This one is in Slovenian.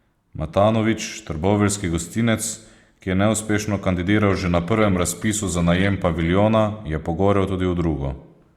Matanovič, trboveljski gostinec, ki je neuspešno kandidiral že na prvem razpisu za najem paviljona, je pogorel tudi v drugo.